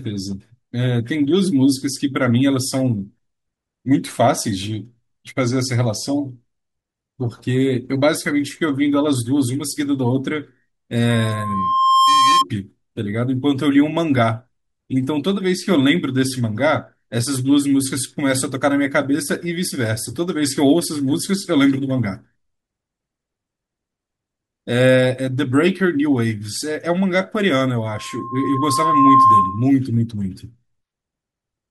certeza. É, tem duas músicas que, para mim, elas são muito fáceis de, de fazer essa relação, porque eu basicamente fiquei ouvindo elas duas, uma seguida da outra, é, em loop, tá ligado? Enquanto eu li um mangá. Então, toda vez que eu lembro desse mangá, essas duas músicas começam a tocar na minha cabeça e vice-versa. Toda vez que eu ouço as músicas, eu lembro do mangá. É, é The Breaker New Waves. É, é um mangá coreano, eu acho. Eu, eu gostava muito dele. Muito, muito, muito.